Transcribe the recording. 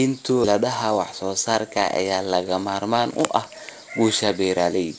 Dejinta xeeladaha wax-soo-saarka ayaa lagama maarmaan u ah guusha beeralayda.